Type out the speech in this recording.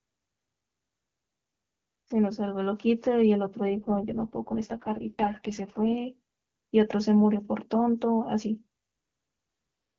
Se nos salvó el loquito y el otro dijo, yo no puedo con esta carrita que se fue. Y otro se murió por tonto, así.